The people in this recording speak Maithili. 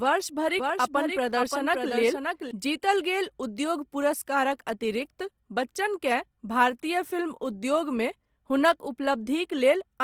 वर्ष भरिक अपन प्रदर्शनक लेल, जीतल गेल उद्योग पुरस्कारक अतिरिक्त, बच्चनकेँ, भारतीय फिल्म उद्योगमे, हुनक उपलब्धिक लेल,